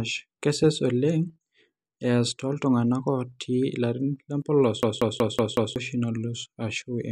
kesesh ooleng easa tooltung'anak ootii ilarin lempolos olenkiroshi nalus ashu